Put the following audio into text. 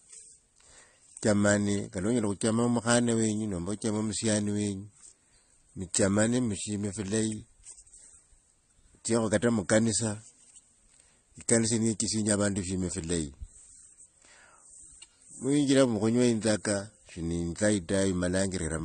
chamane kate onyala khuchama omukhana wenyu ombe ochame musiani wenyu. Mchamane mufwima filayi, mutsyekho kata mukanisa, ekanisa niyo yitsisinja efwima filayi. niwinjila mukhunywa itsaka shiniitsai tawe imala ilera